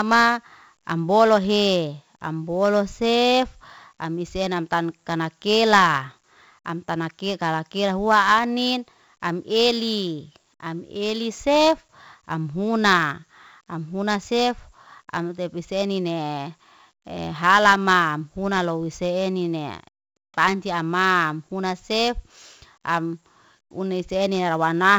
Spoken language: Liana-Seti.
ma ambolo hie. Ambolo sef, amisenamtan tanakela, am tanake kalakela hua anin am eli. Am eli sef, am huna, am huna sef amu tepusenine. E hala mam huna low se enine. Pancia amam huna sef, am una senirawanahama.